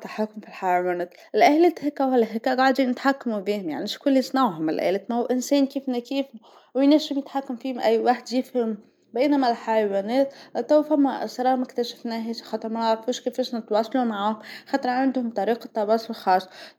التحكم في الحيوانات، الآلات هاكا ولا هاكا نتحكمو بيهم يعني شكون اللي صنعهم الآلات، ما هو إنسان كيفنا كيفو وينجم يتحكم فيهم أي واحد يفهم، بينما الحيوانات للتو ثما أسرار ماكتاشفناهاش خاطر ما نعرفوش كيفاش نتواصلو معاهم خاطر عندهم طريقة تواصل خاصه،